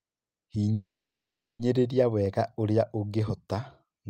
Hinyĩrĩria wega ũria ũngĩhota,